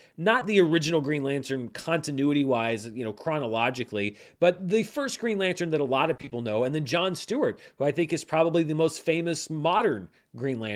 not the original Green Lantern continuity wise, you know, chronologically, but the first Green Lantern that a lot of people know, and then John Stewart, who I think is probably the most famous modern Green